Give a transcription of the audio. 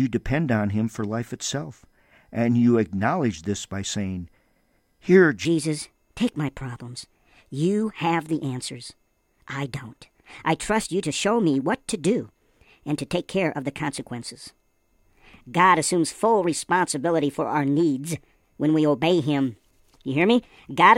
depend on Him for life itself, and you acknowledge this by saying, Here, Jesus, take my problems. You have the answers. I don't. I trust you to show me what to do and to take care of the consequences. God assumes full responsibility for our needs when we obey Him. You hear me? God